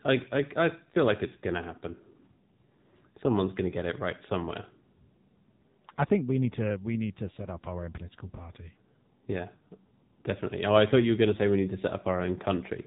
yeah. I, I, I feel like it's gonna happen. Someone's gonna get it right somewhere. I think we need to we need to set up our own political party. Yeah, definitely. Oh, I thought you were going to say we need to set up our own country.